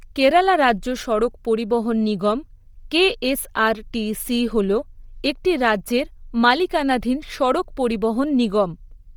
কেরালা রাজ্য সড়ক পরিবহন নিগম 'কেএসআরটিসি' হল একটি রাজ্যের মালিকানাধীন সড়ক পরিবহন নিগম।